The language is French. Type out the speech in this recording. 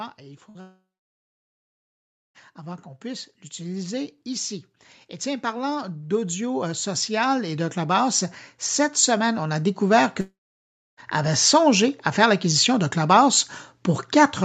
et il faudra avant qu'on puisse l'utiliser ici. Et tiens, parlant d'audio euh, social et de Clubhouse, cette semaine, on a découvert que avait songé à faire l'acquisition de Clubhouse pour 4